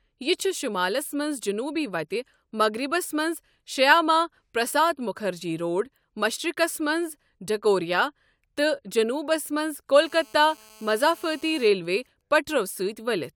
یہِ چھُ شُمالَس منٛز جنوبی وتہِ، مغربَس منٛز شیاما پرساد مُکھرجی روڈ، مشرقَس منٛز ڈھکوریا، تہٕ جنوبَس منٛز کولکتہ مضافاتی ریلوے پٹرو سۭتۍ ؤلِتھ۔